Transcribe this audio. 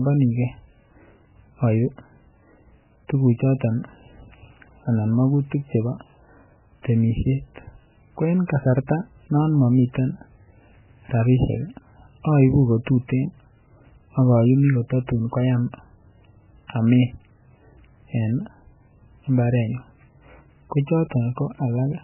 aip ii tukuchoton ii anan makutik chebo temisiet, ko en kasarta non momiten rabiisiek ii aibu kotuten ak ayumi kotatun koyam amin en imbarenyun, ko choton ko alak